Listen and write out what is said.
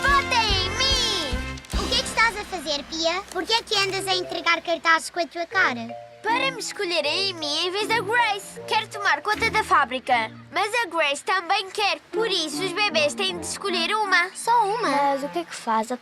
Votem em mim! O que é que estás a fazer, Pia? Por que é que andas a entregar cartazes com a tua cara? Para me escolherem em mim em vez da Grace. Quero tomar conta da fábrica. Mas a Grace também quer, por isso os bebês têm de escolher uma. Só uma? Mas o que é que faz a